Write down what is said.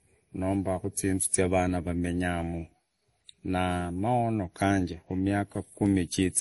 alombako zinzu zya vana ramenyamu naa maono ganje kumiaka kumi